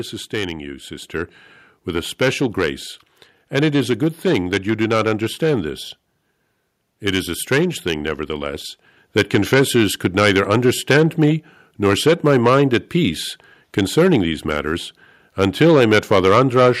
is sustaining you, sister, with a special grace, and it is a good thing that you do not understand this. It is a strange thing, nevertheless, that confessors could neither understand me nor set my mind at peace concerning these matters until I met Father Andrasz